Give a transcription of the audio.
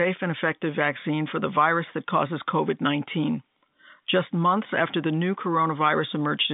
safe and effective vaccine for the virus that causes COVID 19. Just months after the new coronavirus emerged